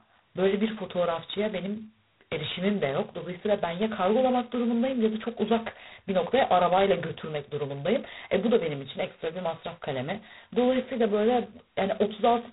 böyle bir fotoğrafçıya benim erişimim de yok. Dolayısıyla ben ya kargolamak durumundayım ya da çok uzak bir noktaya arabayla götürmek durumundayım. E bu da benim için ekstra bir masraf kalemi. Dolayısıyla böyle yani 36